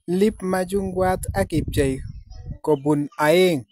Iip machungwat akipchei kobunu aeng